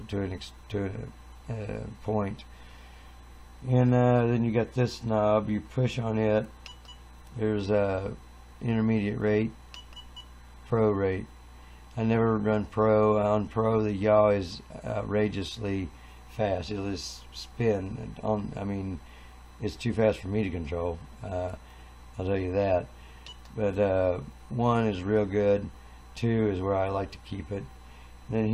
to an ex, to a uh, point. And uh, then you got this knob. You push on it. There's a intermediate rate, pro rate. I never run pro. On pro, the yaw is outrageously fast. It'll just spin. On, I mean, it's too fast for me to control. Uh, I'll tell you that. But uh, one is real good. Two is where I like to keep it. And then